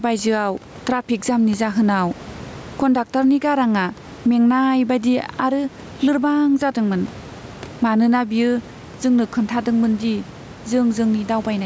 बायजोआव ट्राफिक जामनि जाहोनाव कन्डाक्टरनि गारांआ मेंनायबादि आरो लोरबां जादोंमोन, मानोना बियो जोंनो खोन्थादोंमोन दि जों जोंनि दावबायनायाव